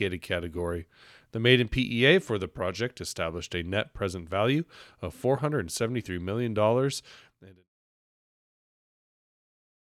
category. The maiden PEA for the project established a net present value of $473 million and an IRR of 43%.